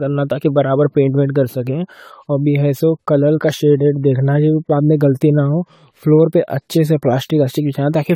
کرنا تاکہ برابر پینٹ کرسکے۔ کلر کا شیڈ دیکھنا، غلطی نہ ہو۔ فلور پہ اچھے سے پلاسٹک شیٹ بچھانا تاکہ